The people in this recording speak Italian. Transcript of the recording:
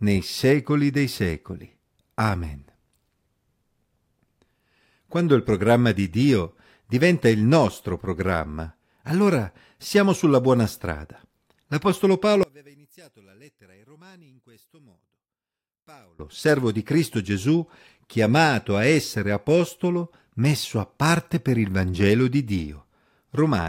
nei secoli dei secoli. Amen. Quando il programma di Dio diventa il nostro programma, allora siamo sulla buona strada. L'Apostolo Paolo aveva iniziato la lettera ai Romani in questo modo. Paolo, servo di Cristo Gesù, chiamato a essere apostolo, messo a parte per il Vangelo di Dio. Romani